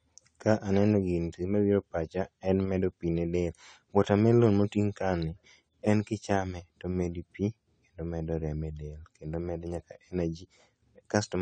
ka aneno gini to gima biro e pacha en medo pi ne del ,water melon moting kani en kichame tomedi pi kendo omedo remo e del kendo omedo nyaka kendo omedo nyaka energy to